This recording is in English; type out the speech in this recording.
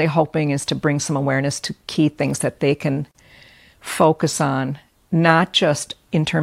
hoping is to bring some awareness to key things that they can focus on, not just in terms